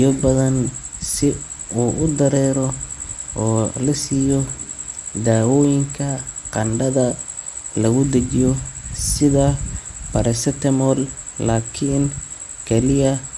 badan si uu u dareero, oo la siiyo daawooyinka qandhada lagu dejiyo sida paracetamol, laakiin kaliya